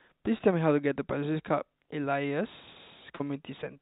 please tell me how to get to Pasir Ris Elias Community Centre